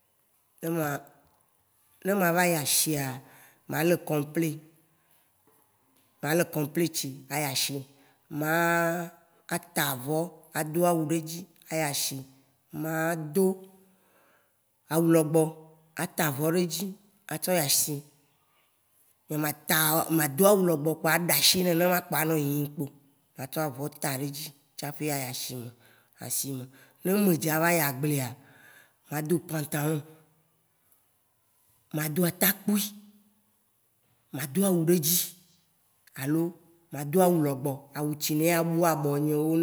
Né ma- né ma va yi asia, malé kɔ̃plé-malé kɔ̃plé tsi ayi asi maa atavɔ̃ ado awu ɖédzi ayi asi ma do awu lɔgbɔ, atavɔ̃ ɖédzi ayi asi nyé ma ta, nyé ma do awu lɔbɔ anɔ yiyim nénè kpo. Ma ta avɔ̃ ɖédzi tshapé ayi asi. Né mé dza va yi agbléa, ma do pãtalɔ̃, mado atakpoui, mado awu ɖédzi. Alo ma do awu lɔbɔ awu tshilé àbu abɔnyɛwo